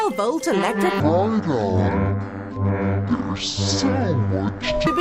volt electric ride on. There's so much to be